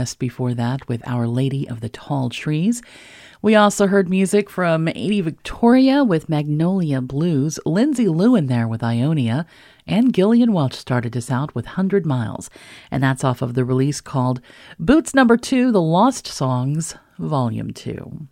before that with Our Lady of the Tall Trees. We also heard music from 80 Victoria with Magnolia Blues, Lindsay Lou there with Ionia, and Gillian Welch started us out with 100 Miles, and that's off of the release called Boots Number 2 The Lost Songs, Volume 2.